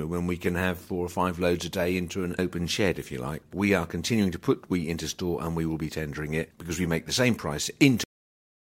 when we can have four or five loads a day into an open shed, if you like. We are continuing to put wheat into store and we will be tendering it because we make the same price into